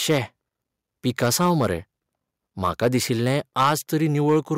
शे, पिकासांव मरे. म्हाका दिशिल्लें आज तरी निवळ